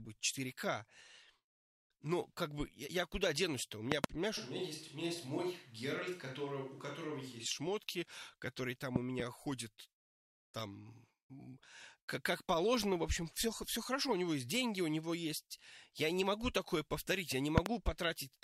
быть 4К. Но как бы я, я куда денусь-то? У меня, понимаешь, у меня есть, у меня есть мой Геральт, который, у которого есть шмотки, который там у меня ходит там как, как положено, в общем, все, все хорошо, у него есть деньги, у него есть... Я не могу такое повторить, я не могу потратить